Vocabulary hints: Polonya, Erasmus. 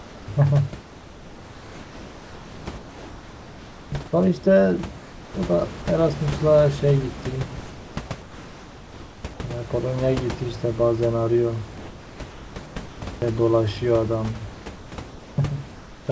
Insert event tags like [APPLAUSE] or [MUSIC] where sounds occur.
[LAUGHS] Sonra işte o da Erasmus'la şey gitti. E, Polonya'ya gitti işte bazen arıyor. İşte dolaşıyor adam.